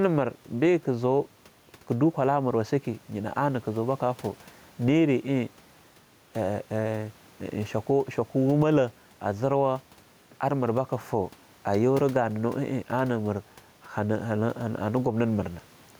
mir be kah zu kah du kwala amirwa sakeh nyina anah kah zu bakah fah niri eing eh..e-e shwaku shwaku wumala a zirwa ar mir bakah fah a yura gananu a eing annah mir hana hana gumnin mirna.